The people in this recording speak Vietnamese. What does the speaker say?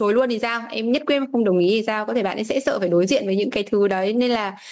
chối luôn thì sao em nhất quyết em không đồng ý thì sao có thể bạn ấy sẽ sợ phải đối diện với những cái thứ đấy nên là